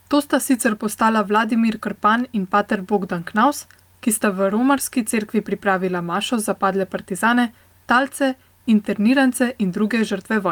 To sta sicer postala Vladimir Krpan in pater Bogdan Knavs, ki sta v romarski cerkvi pripravila mašo za padle partizane, talce, internirance in druge žrtve